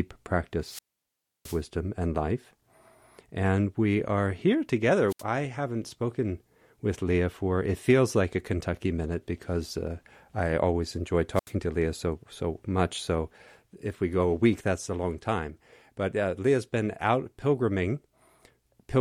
practice wisdom, and life. And we are here together. I haven't spoken with Lia for it feels like a Kentucky minute because uh, I always enjoy talking to Lia so so much. So if we go a week, that's a long time. But uh, Lia's been out pilgriming,